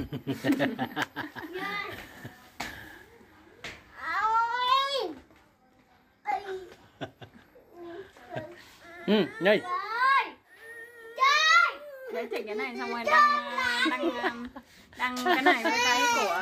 ừ nhây lấy chỉnh cái này xong rồi đăng đăng đăng cái này với cái của